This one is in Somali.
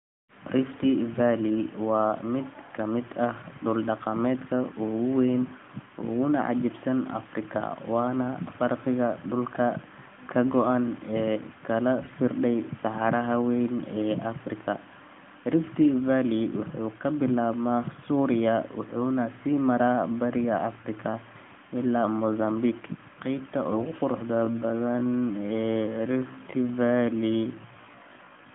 Rift Valley waa mid ka mid ah dhul-dhaqameedka ugu weyn uguna cajiibsan Afrika, waana farqiga dhulka ka go’an ee u kala firdhay saxaraha weyn ee Afrika. Rift Valley wuxuu ka bilaabmaa Suuriya wuxuuna sii maraa Bariga Afrika ilaa Mozambique. Qaybta ugu quruxda badan ee Rift Valley